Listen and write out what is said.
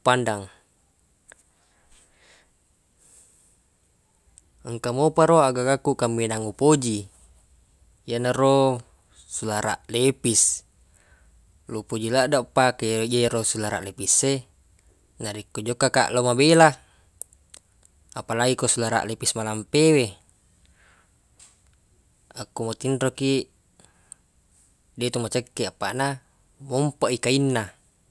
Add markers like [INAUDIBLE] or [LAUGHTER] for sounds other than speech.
juppandang [NOISE] engka mompa ro agagakku kaminang upoji yana ro sularaq lepis lo upoji laddeq pake re je ro sularaq lepis e narekko jokka kaq lo mabela apalagi ko sularaq lepis malampe we [NOISE] akko matinro kiq deq to macekkeq apaq na mompeq i kainna.